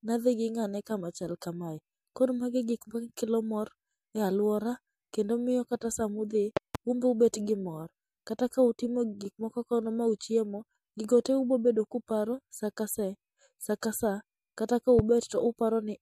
ne wadhi gi ng'ane kama. Koro magi gik makelo mor e aluora kendo miyo kata sama udhi, un be ubet gimor. Kata ka utimo gik moko kono ma uchiemo, gigo te ubiro bedo ka uparo saka ka saa saka saa kata ka ubet to uparo ni